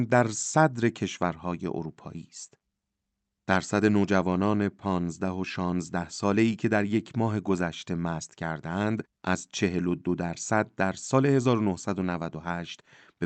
در صدر کشورهای اروپایی است. درصد نوجوانان 15 و 16 ساله ای که در یک ماه گذشته مست کردند از 42 درصد در سال 1998 به